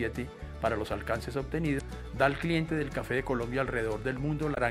para los alcances obtenidos da al cliente del café de Colombia alrededor del mundo la